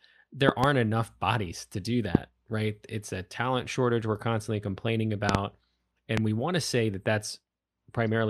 there aren't enough bodies to do that right it's a talent shortage we're constantly complaining about and we want to say that that's primarily